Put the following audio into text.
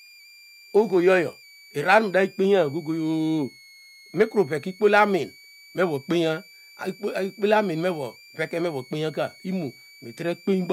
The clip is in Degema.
ohoyoyo irarar dai kpenya go go- o- o mikru veke ikpita amin mevo kpenya ikpola amin mevo kpenya ikpola amin mo veke mova kpenyaka imo mi dre kpenyaw